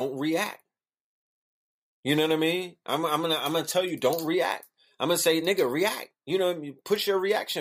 don't react. You know what I mean? I'm, I'm going to I'm going to tell you don't react. I'm going to say nigga react. You know, I mean? push your reaction